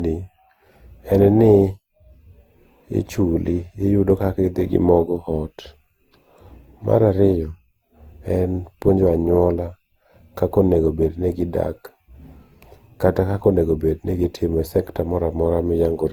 en ni ichuli, iyudo kaka idhi go mogo ot, mar ariyo en puonjo anyuola kaka onego bed ni gidak, kata kaka onego bed ni gitimo e sector moramora ma iyangori